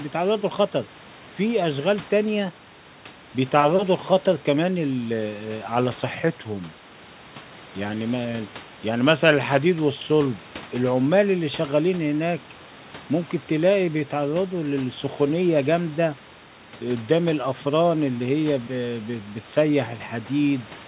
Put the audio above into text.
بيتعرضوا لخطر في اشغال تانية بيتعرضوا لخطر كمان ال- آه، على صحتهم يعني ما يعني مثلا الحديد والصلب العمال اللي شغالين هناك ممكن تلاقي بيتعرضوا للسخونية جامدة قدام الأفران اللي هي ب- ب- بتسيح الحديد